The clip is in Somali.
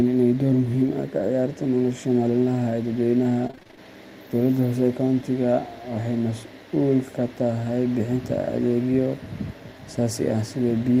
in ay door muhiim ah ka ciyaarto nolosha maalinlaha ah ee dadweynaha. Dowladda hoose ee countiga waxay mas'uul ka tahay bixinta adeegyo aasaasi ah sida